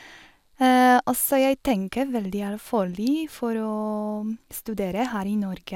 Og så jeg tenker veldig alvorlig for å studere her i Norge.